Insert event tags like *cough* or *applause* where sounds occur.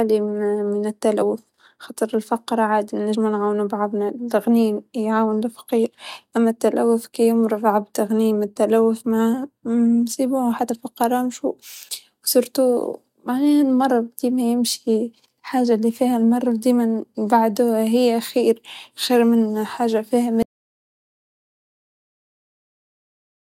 خالي من التلوث لإنه ال-التلوث أوالتلوث *hesitation* لو أنه صار ما راح يكون في عالم أصلا تري مرة مضر، مرة يؤدي الوفاة بيأثر علينا احنا حتى لو إنه هاي الطبجة مو- مو طبجة فجيرة بت-بتلاحظ تأثير الملوثات عليها. لكن الفقر هذا *hesitation*